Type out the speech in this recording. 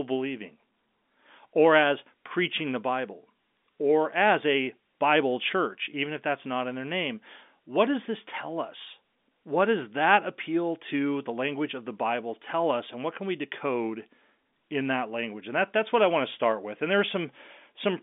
believing or as preaching the Bible or as a Bible church, even if that's not in their name. What does this tell us? What does that appeal to the language of the Bible tell us? And what can we decode in that language. And that that's what I want to start with. And there are some some